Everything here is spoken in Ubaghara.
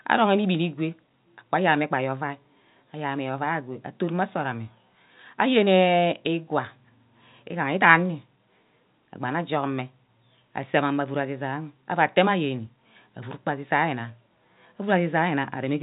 arong mme igbine igwe ayai-mme gba aye ovai, ayai mme aye ovai ago atune mme nsort amme, ayene igwa wi gaha idan eyeah gbane ajug mme asame adorn asisa wor ava teh mma ayeni, avud gba asisa wey nna avud asisa nne areme